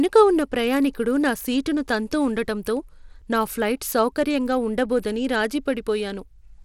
వెనుక ఉన్న ప్రయాణీకుడు నా సీటును తంతూ ఉండడంతో, నా ఫ్లైట్ సౌకర్యంగా ఉండబోదని రాజీ పడిపోయాను.